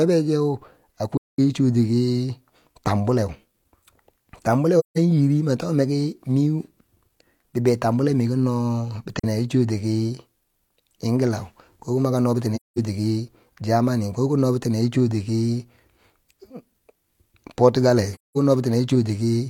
yobecheu akwai dikechi chwuti ki tambuleu, tambuleu nyiri ma tok miki miu bibe tambu le mi ki no bi tine chi chwuti ki englang. Ko ki no bitine chwuti ki jamani ko ki no bitine chi chwutiki portigale ki no bitine chi chwuti ki